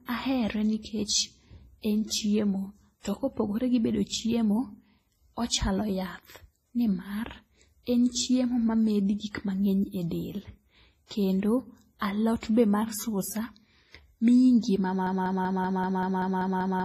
ahere nikech en chiemo. To kopogore gi bedo chiemo, ochalo yath. Nimar, en chiemo ma medi gik mang'eny e del. Kendo alot be mar susa miyi ngima